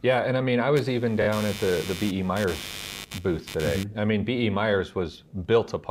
Yeah, and I mean, I was even down at the the B.E. Meyers booth today. Mm-hmm. I mean, B.E. Meyers was built